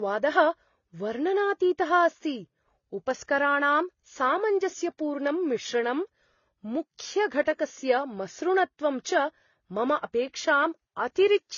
स्वादः वर्णनातीतः अस्ति, उपस्कराणां सामञ्जस्यपूर्णं मिश्रणं, मुख्यघटकस्य मसृणत्वं च मम अपेक्षाम् अतिरिच्य